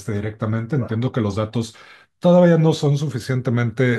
este, directamente. Entiendo que los datos todavía no son suficientemente